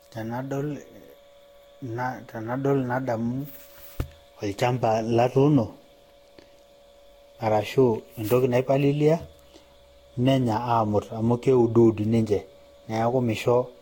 Tenadol nadamu olchamba latuuno arashu entoki naipalilia menya aamut amu keudud ninje. Neeku misho